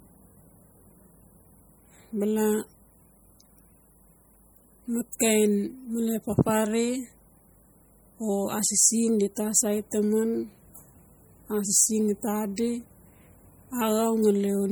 bala matkain male papare o asising dita asait taman asising dita adi axau ngali